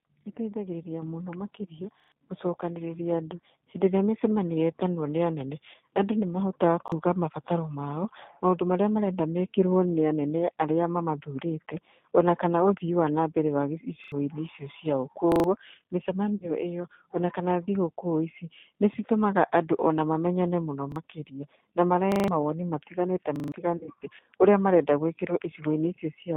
Ĩteithagĩrĩria mũno makĩria gũcokanĩrĩria andũ, hĩndĩ ĩrĩa mĩcemanio yetanwo nĩ anene, andũ nĩ mahotaga kuga mabataro mao, maũndũ marĩa marenda mekĩrwo nĩ anene arĩa mamathurĩte ona kana ũthii wa nambere wa icigo-inĩ icio ciao. Koguo mĩcemanio ĩyo ona kana thigũkũ-ici nĩ citũmaga andũ ona mamenyane mũno makĩria na marehe mawoni matĩganĩte matĩganĩte ũrĩa marenda gwĩkĩrwo icigo-inĩ icio ciao,